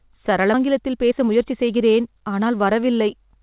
சரளமாக ஆங்கிலத்தில் பேச முயற்சி செய்கிறேன் ஆனால் வரவில்லை.